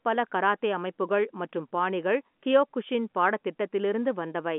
பல கராத்தே அமைப்புகள் மற்றும் பாணிகள் கியோகுஷின் பாடத்திட்டத்திலிருந்து வந்தவை.